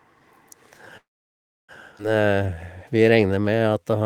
vi regner med at